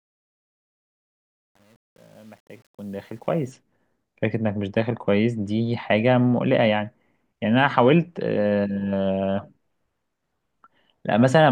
الامتحان طول عمرك متعود ان انت في الامتحانات آه محتاج تكون داخل كويس فكرة انك مش داخل كويس دي حاجة مقلقة يعني يعني انا حاولت آه لا مثلا